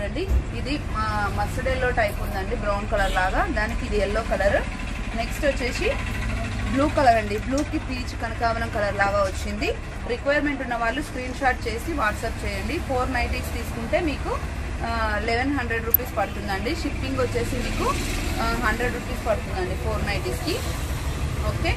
చూడండి ఇది mustard yellow type ఉందండి బ్రౌన్ కలర్ లాగా దానికి ఇది ఎల్లో కలర్ నెక్స్ట్ వచ్చేసి బ్లూ కలర్ అండి బ్లూకి పీచ్ కనకావరం కలర్ లాగా వచ్చింది రిక్వైర్మెంట్ ఉన్న వాళ్ళు స్క్రీన్ షాట్ చేసి వాట్సాప్ చేయండి ఫోర్ నైటీస్ తీసుకుంటే మీకు లెవెన్ హండ్రెడ్ రూపీస్ పడుతుందండి షిప్పింగ్ వచ్చేసి మీకు హండ్రెడ్ రూపీస్ పడుతుందండి ఫోర్ నైటీస్కి ఓకే